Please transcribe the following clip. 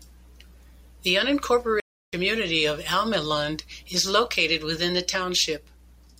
The unincorporated community of Almelund is located within the township.